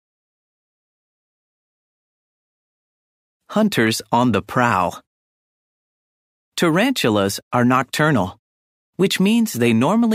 Hunters on the prowl. Tarantulas are nocturnal which means they normally